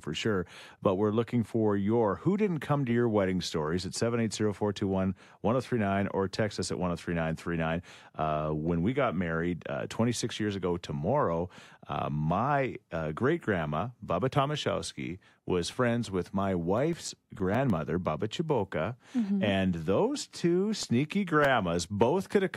for sure. But we're looking for your Who Didn't Come to Your Wedding Stories at 780-421-1039 or text us at 103939. Uh, when we got married uh, 26 years ago tomorrow, uh, my uh, great-grandma, Baba Tomaszewski, was friends with my wife's grandmother, Baba Chiboka, mm-hmm. and those two sneaky grandmas both could have